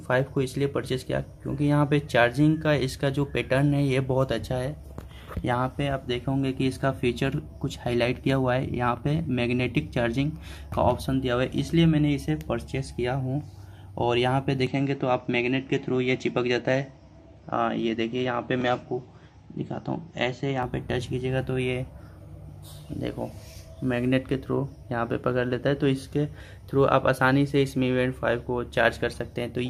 five को इसलिए purchase किया क्योंकि यहाँ पे चार्जिंग का इसका जो पैटर्न है ये बहुत अच्छा है यहाँ पे आप देखेंगे कि इसका फीचर कुछ हाईलाइट किया हुआ है यहाँ पे मैग्नेटिक चार्जिंग का ऑप्शन दिया हुआ है इसलिए मैंने इसे परचेस किया हूँ और यहाँ पे देखेंगे तो आप मैग्नेट के थ्रू ये चिपक जाता है आ, हाँ, ये देखिए यहाँ पे मैं आपको दिखाता हूँ ऐसे यहाँ पे टच कीजिएगा तो ये देखो मैग्नेट के थ्रू यहाँ पे पकड़ लेता है तो इसके थ्रू आप आसानी से इस मी वेंट फाइव को चार्ज कर सकते हैं तो